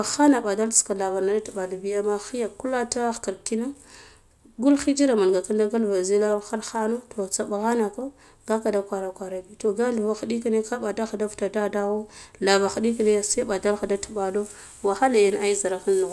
khin ata badalɓa lavana latuɓala ba khiye kulata khi kird kind ghul khijira men ga kinda galva za zilaro khar khano to tsibe ghana ko aa ngaka di kwara kwara bi to nga luro khiɗikine ka badekha da futo dadakho lava khiɗikine se badelkha tubilo wahala yan ai ziragh